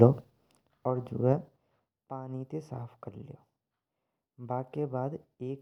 और जो है पानी ते साफ कर लेयो बके बाद एक